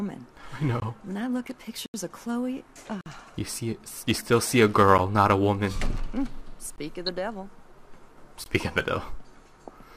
woman. I know. When I look at pictures of Chloe, uh, you see it. You still see a girl, not a woman. Mm, speak of the devil. Speak of the devil.